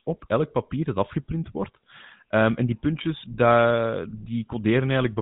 op elk papier dat afgeprint wordt. Ehm, en die puntjes die coderen eigenlijk